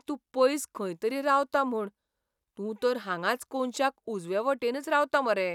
तूं पयस खंय तरी रावता म्हूण. तूं तर हांगांच कोनशाक उजवेवटेनच रावता मरे.